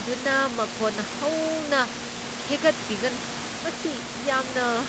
ꯃꯈꯣꯟ ꯍꯧꯅ ꯈꯦꯒꯠꯄꯤꯒꯅꯨ, ꯃꯁꯤ ꯌꯥꯝꯅ